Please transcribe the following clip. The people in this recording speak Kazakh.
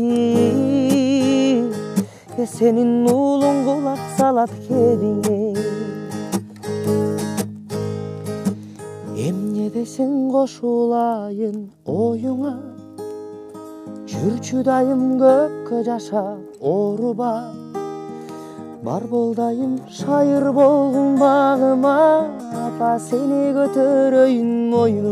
сенің ұлың құлақ салады кебіңе сен қошулайын ойыңа жүр дайым көкке жаша орба бар болдайын шайыр болғын бағыма апа сені көтерейін мойныма